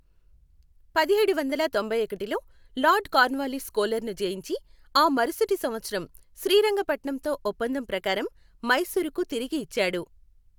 పదిహేడు వందల తొంభైఒకటిలో లార్డ్ కార్న్వాల్లిస్ కోలార్ ను జయించి, ఆ మరుసటి సంవత్సరం శ్రీరంగపట్నంతో ఒప్పందం ప్రకారం మైసూరుకు తిరిగి ఇచ్చాడు.